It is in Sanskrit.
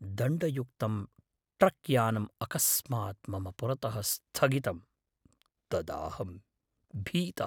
दण्डयुक्तं ट्रक्यानम् अकस्मात् मम पुरतः स्थगितं, तदाहं भीतः